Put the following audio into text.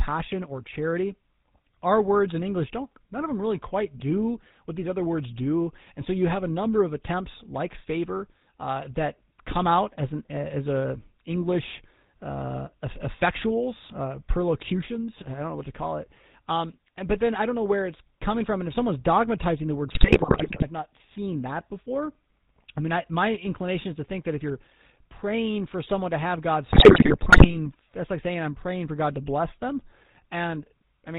compassion or charity. Our words in English don't, none of them really quite do what these other words do. And so you have a number of attempts like favor uh, that come out as an, as a English uh, effectuals, uh, perlocutions. I don't know what to call it. Um, and, but then I don't know where it's coming from. And if someone's dogmatizing the word favor, I've, I've not seen that before. I mean, I, my inclination is to think that if you're praying for someone to have God's favor, you're praying, that's like saying, I'm praying for God to bless them. And I